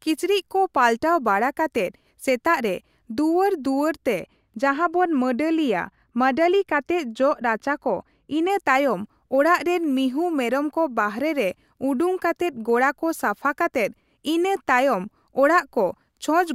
ᱠᱤᱪᱨᱤᱡᱠᱚ ᱯᱟᱞᱟᱴ ᱵᱟᱲᱟ ᱠᱟᱛᱮᱫ ᱥᱮᱛᱟᱜ ᱨᱮ ᱫᱩᱣᱟᱹᱨ ᱫᱩᱣᱟᱹᱨ ᱛᱮ ᱡᱟᱦᱟᱸᱵᱚᱱ ᱢᱟᱹᱰᱟᱹᱞᱤᱭᱟ ᱢᱟᱹᱰᱟᱹᱞᱤ ᱠᱟᱛᱮᱫ ᱡᱚᱜ ᱨᱟᱪᱟ ᱠᱚ, ᱤᱱᱟᱹ ᱛᱟᱭᱚᱢ ᱚᱲᱟᱜ ᱨᱮᱱ ᱢᱤᱦᱩᱸ ᱢᱮᱨᱚᱢ ᱠᱚ ᱵᱟᱨᱦᱮ ᱨᱮ ᱩᱰᱩᱝ ᱠᱟᱛᱮᱫ ᱜᱚᱲᱟ ᱠᱚ ᱥᱟᱯᱷᱟ ᱠᱟᱛᱮᱫ ᱤᱱᱟᱹ ᱛᱟᱭᱯᱢ ᱚᱲᱟᱜ ᱠᱚ ᱪᱷᱚᱸᱪ